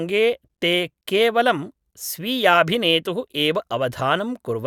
ते केवलं स्वीयाभिनेतुः एव अवधानं कुर्वन्ति।